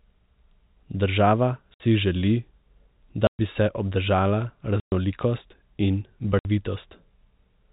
Država si želi, da bi se obdržala raznolikost in barvitost.